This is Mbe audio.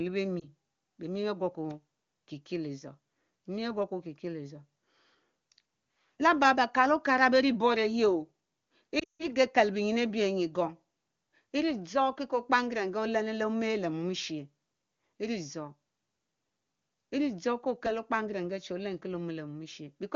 le bemi, bemi begorki;, Kieledzor; Lábá bekal Okárá berieboro Eyie Egekelo beyien Ebiényi-gong eridzor Kikie Okpangere-nge Olénu-le-Omé le-mom Eshie; Eridzor zx Enidzor kokel Okpangere-ngee chir-olenki le-ome lermom Echie Kekal